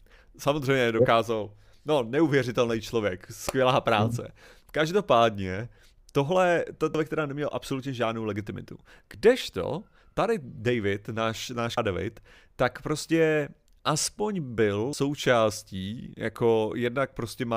samozřejmě dokázal, no, neuvěřitelný člověk, skvělá práce. Mhm. Každopádně, tohle, to, člověk teda neměl absolutně žádnou legitimitu. Kdežto, tady David, náš, náš kamarád David, tak prostě aspoň byl součástí, jako jednak prostě má